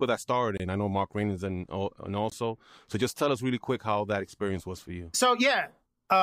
that starred in, I know Mark Rain is in and also. So just tell us really quick how that experience was for you. So, yeah.